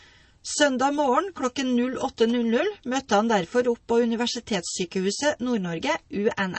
Søndag morgen klokken 08:00 møtte han derfor opp på Universitetssykehuset Nord-Norge (UNN).